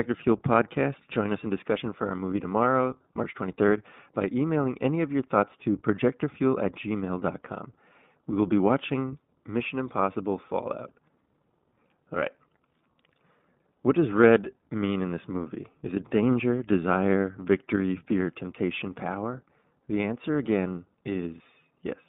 Fuel podcast. Join us in discussion for our movie tomorrow, March 23rd, by emailing any of your thoughts to projectorfuel at gmail.com. We will be watching Mission Impossible Fallout. All right. What does red mean in this movie? Is it danger, desire, victory, fear, temptation, power? The answer again is yes.